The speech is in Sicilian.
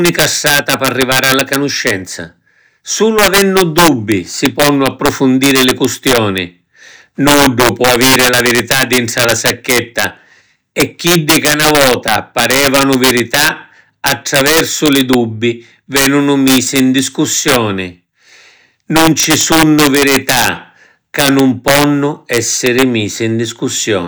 strata p’arrivari a la canuscenza. Sulu avennu dubbi si ponnu apprufundiri li custioni. Nuddu po’ aviri la virità dintra la sacchetta e chiddi ca na vota parevanu virità, attraversu li dubbi venunu misi in discussioni. Nun ci sunnu virità ca nun ponnu essiri misi in discussioni.